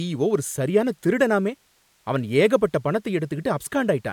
CEO ஒரு சரியான திருடனாமே, அவன் ஏகப்பட்ட பணத்தை எடுத்துகிட்டு அப்ஸ்காண்டாயிட்டான்